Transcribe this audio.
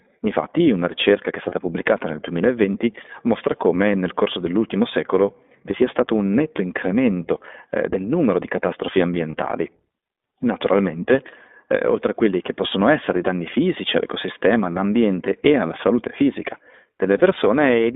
Infatti, una ricerca che è stata pubblicata nel 2020 mostra come nel corso dell'ultimo secolo vi sia stato un netto incremento eh, del numero di catastrofi ambientali. Naturalmente, eh, oltre a quelli che possono essere i danni fisici all'ecosistema, all'ambiente e alla salute fisica delle persone, i